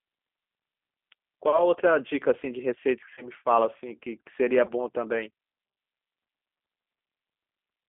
Qual outra dica assim de receita que você me fala assim que, que seria bom também?